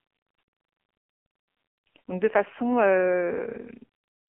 Donc de façon euh,